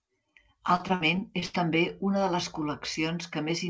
Altrament, és també una de les col·leccions que més